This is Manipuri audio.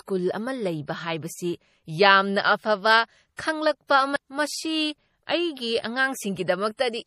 ꯁ꯭ꯀꯨꯜ ꯑꯃ ꯂꯩꯕ ꯍꯥꯏꯕꯁꯤ ꯌꯥꯝꯅ ꯑꯐꯕ ꯈꯪꯂꯛꯄ ꯑꯃꯅꯤ꯫ ꯃꯁꯤ ꯑꯩꯒꯤ ꯑꯉꯥꯡꯁꯤꯡꯒꯤꯗꯃꯛꯇꯗꯤ